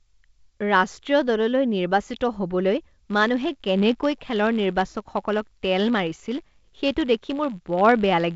ৰাষ্ট্ৰীয় দললৈ নিৰ্বাচিত হ'বলৈ মানুহে কেনেকৈ খেলৰ নিৰ্বাচকসকলক তেল মাৰিছিল সেইটো দেখি মোৰ বৰ বেয়া